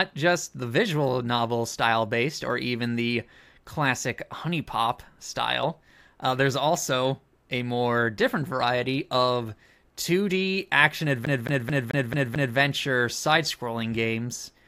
just the visual novel style based or even the classic HuniePop style. Uh, there's also a more different variety of 2D action adventure side scrolling games